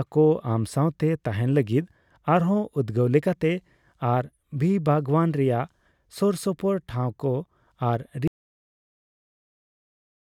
ᱠᱚ ᱟᱢ ᱥᱟᱣᱛᱮ ᱛᱟᱸᱦᱮᱱ ᱞᱟᱹᱜᱤᱫ ᱟᱨᱦᱚᱸ ᱩᱫᱜᱟᱹᱣ ᱞᱮᱠᱟᱛᱮ ᱟᱨᱹᱵᱷᱤ ᱵᱟᱜᱽᱣᱟᱱ ᱨᱮᱭᱟᱜ ᱥᱳᱨ ᱥᱳᱯᱩᱨ ᱴᱷᱟᱣ ᱠᱚ ᱟᱨ